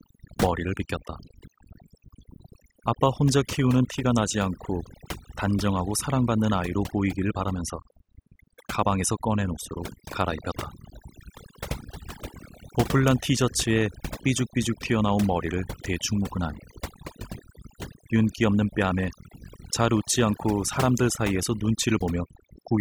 머리를 빗겼다. 아빠 혼자 키우는 티가 나지 않고 단정하고 사랑받는 아이로 보이기를 바라면서 가방에서 꺼낸 옷으로 갈아입혔다. 보풀란 티셔츠에 삐죽삐죽 튀어나온 머리를 대충 묶은 아이. 윤기 없는 뺨에 잘 웃지 않고 사람들 사이에서 눈치를 보며